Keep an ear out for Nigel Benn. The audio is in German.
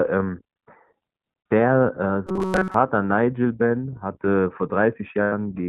ähm, der, also sein Vater Nigel Benn hatte vor 30 Jahren